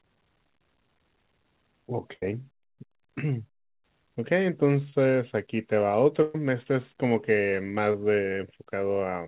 Ok. Ok, entonces aquí te va otro. Este es como que más de enfocado a,